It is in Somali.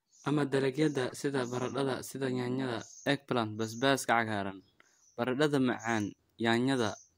ama dalagyada sida baradhada sida yaanyada, eggplant, basbaaska cagaaran, baradhada macaan, yaanyada